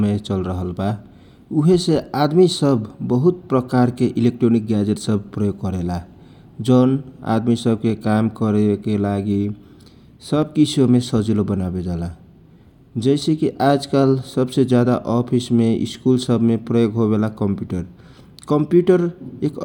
चल रहल बाउहेसे आदमी सब बहुत प्रकार के इलेक्ट्रोनिक ग्याजेट सब प्रयोग करेला जौन आदमी सबके काम करेके लागि सब किसियो मे सजिलो बनबेजाला जैसे कि आजकल सव से ज्यादा अफिस सबने, स्कूल सबने प्रयोग कम्प्युटर, कम्प्यूटर एक